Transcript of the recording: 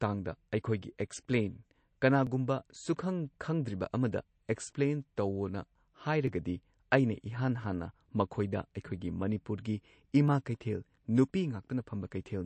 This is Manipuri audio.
ꯃꯇꯥꯡꯗ ꯑꯩꯈꯣꯢꯒꯤ ꯑꯦꯛꯁꯄ꯭ꯂꯦꯟ ꯀꯅꯥꯒꯨꯝꯕ ꯁꯨꯛꯈꯪ ꯈꯪꯗ꯭ꯔꯤꯕ ꯑꯃꯗ ꯑꯦꯛꯁꯄ꯭ꯂꯦꯟ ꯇꯧꯋꯣꯅ ꯍꯥꯏꯔꯒꯗꯤ ꯑꯩꯅ ꯏꯍꯥꯟ ꯍꯥꯟꯅ ꯃꯈꯣꯏꯗ ꯑꯩꯈꯣꯢꯒꯤ ꯃꯅꯤꯄꯨꯔꯒꯤ ꯏꯃꯥ ꯀꯩꯊꯦꯜ ꯅꯨꯄꯤ ꯉꯥꯛꯇꯅ ꯐꯝꯕ ꯀꯩꯊꯦꯜꯅꯤ꯫